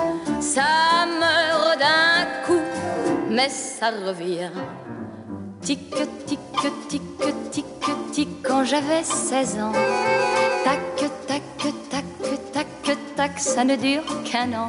ça meurt d'un coup, mais ça revient. Tic, tic, tic, tic, tic, quand j'avais 16 ans. Tac, tac, tac, tac, tac, ça ne dure qu'un an.